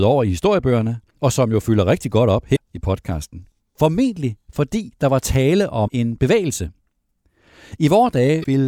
over i historiebøgerne, og som jo fylder rigtig godt op her i podcasten. Formentlig fordi der var tale om en bevægelse. I vore dage vil